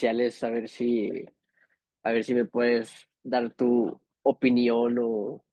a ver si, a ver si me puedes dar tu opinión o,